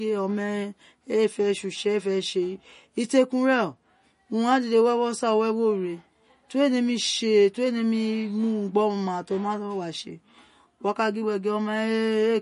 gin ome we éè fé tsí utse we éè fé tsi eyiwe te kun ren, urun ghan dede wi ewo osa bí ore to rí we ne mí tse we nemí mí urun gbí oma tí o ma gba gba tsi éè wo wa ka gin gbe gin oma we a